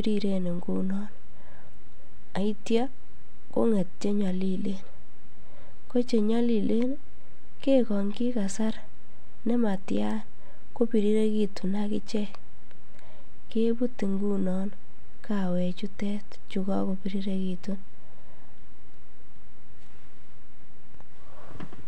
chebiriren ing'unon akityo kong'et chenyolilen, yeng'et chenyolilen kekongyi kasar nematian ko birirekitun akichek kebut ing'unon kawek chutet chuu ko kobirirekitun.